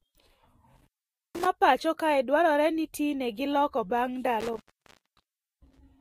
ma pacho kae dwarore ni tine gi loko bang ndalo